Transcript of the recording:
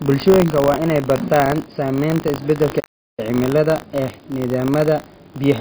Bulshooyinka waa inay bartaan saameynta isbeddelka cimilada ee nidaamyada biyaha.